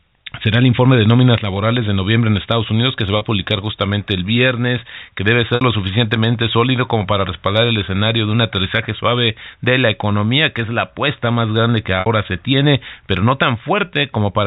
será el informe de nóminas laborales de noviembre en Estados Unidos que se va a publicar justamente el viernes, que debe ser lo suficientemente sólido como para respaldar el escenario de un aterrizaje suave de la economía, que es la apuesta más grande que ahora se tiene, pero no tan fuerte como para